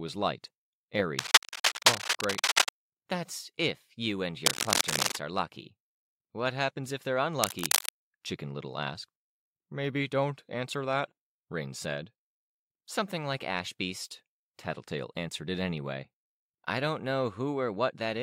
was light, airy. Oh, great. That's if you and your cluster mates are lucky. What happens if they're unlucky? Chicken Little asked. Maybe don't answer that, Rain said, Something like Ash Beast, Tattletale answered it anyway. I don't know who or what that